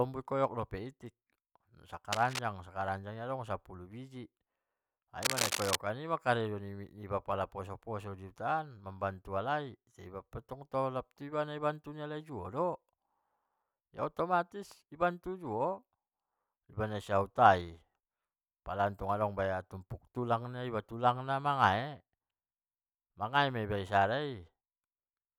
i bahat, adong tong tambana.